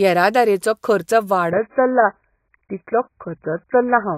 येरादारेचो खर्च वाडत चल्ला तितलो खचत चल्लां हांव.